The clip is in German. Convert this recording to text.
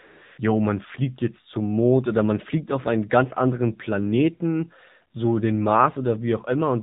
jo, man fliegt jetzt zum Mond oder man fliegt auf einen ganz anderen Planeten, so den Mars oder wie auch immer, und